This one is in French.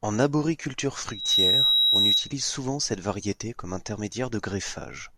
En arboriculture fruitière, on utilise souvent cette variété comme intermédiaire de greffage.